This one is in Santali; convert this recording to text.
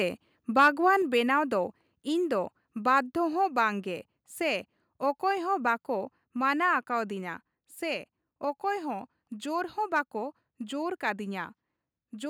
ᱵᱟᱜᱽᱣᱟᱱ ᱵᱮᱱᱟᱣ ᱫᱚ ᱤᱧ ᱫᱚ ᱵᱟᱫᱽᱫᱷᱚ ᱦᱚᱸ ᱵᱟᱝᱜᱮ ᱥᱮ ᱚᱠᱚᱭ ᱦᱚᱸ ᱵᱟᱠᱚ ᱢᱟᱱᱟ ᱟᱠᱟᱫᱤᱧᱟᱹ ᱥᱮ ᱚᱠᱚᱭ ᱦᱚᱸ ᱡᱳᱨ ᱦᱚᱸ ᱵᱟᱠᱚ ᱡᱳᱨᱟᱠᱟᱫᱤᱧᱟᱹ᱾